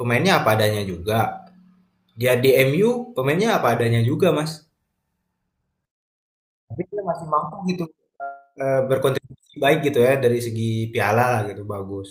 pemainnya apa adanya juga, dia di MU pemainnya apa adanya juga, Mas. Tapi dia masih mampu gitu eh, berkontribusi baik gitu ya dari segi piala lah gitu bagus.